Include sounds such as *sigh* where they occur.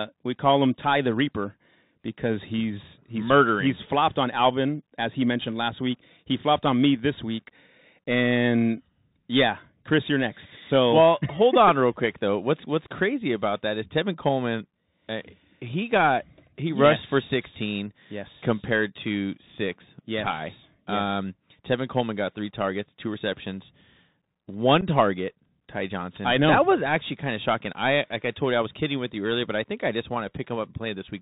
we call him Ty the Reaper because he's he's murdering. He's flopped on Alvin as he mentioned last week. He flopped on me this week, and yeah, Chris, you're next. So well, hold on *laughs* real quick though. What's what's crazy about that is Tevin Coleman. Uh, he got he yes. rushed for 16. Yes. Compared to six yes. tie. Yes. Um, Tevin Coleman got three targets, two receptions, one target, Ty Johnson. I know that was actually kind of shocking. I like I told you I was kidding with you earlier, but I think I just want to pick him up and play this week